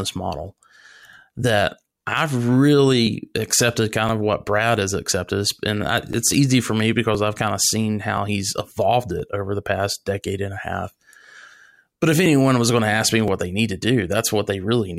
model that I've really accepted kind of what Brad has accepted, and I, it's easy for me because I've kind of seen how he's evolved it over the past decade and a half. But if anyone was going to ask me what they need to do, that's what they really